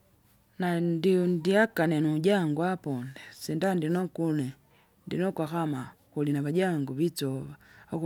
nandiundya kane nujangu aponde, sindandi nokune, ndinokwa kama, kulinavajangu vitsuva, ukuti